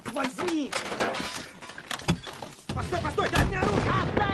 возьми! Постой, постой, дай мне оружие!